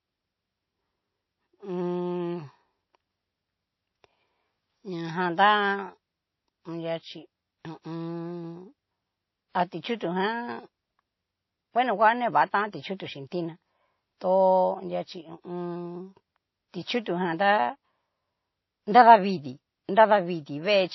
ñajan tá anria achí, ho o on. a ti'chutu jan, buno va ne va tanti ti'chutu xin tina tó anria achi ti'chutu jan tá, nradaviti, nradaviti vée